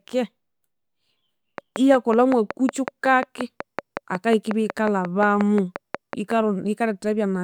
iyakolha mwakukyo kaki akayikibya yikalhabamu yikaro yikalethera ebyana